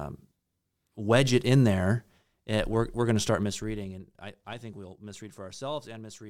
um, wedge it in there, it, we're we're going to start misreading, and I I think we'll misread for ourselves and misread